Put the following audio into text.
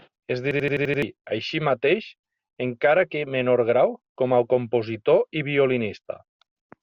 Es així mateix, encara que menor grau, com a compositor i violinista.